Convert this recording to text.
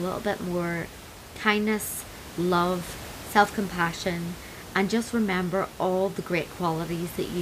little bit more kindness, love, self compassion, and just remember all the great qualities that you